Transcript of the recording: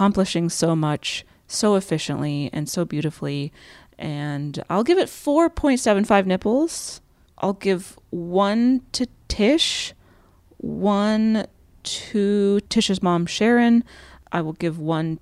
accomplishing so much so efficiently and so beautifully and I'll give it 4.75 nipples. I'll give one to Tish, one to Tish's mom, Sharon. I will give one